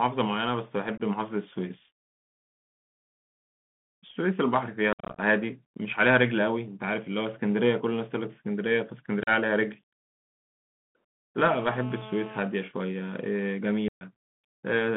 محافظة معينة بس بحب محافظة السويس السويس البحر فيها هادي مش عليها رجل قوي انت عارف اللي هو اسكندرية كل الناس تقول لك اسكندرية فاسكندرية عليها رجل لا بحب السويس هادية شوية إيه، جميلة آه،